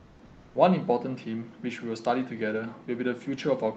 one important theme which we will study together will be the future of our